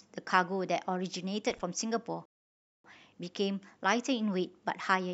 the cargo that originated from Singapore became lighting in weight but higher